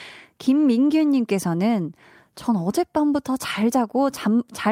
김민규님께서는 전 어젯밤부터 잘 자고 잠, 잘